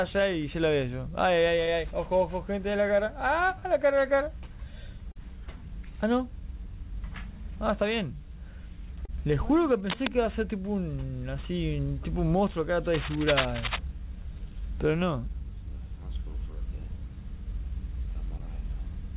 y yo la veo yo. Ay, ay, ay, ay. Ojo, ojo, gente de la cara. Ah, la cara, la cara. Ah, no. Ah, está bien. Les juro que pensé que iba a ser tipo un... Así, tipo un monstruo cara toda desfigurada. Pero no.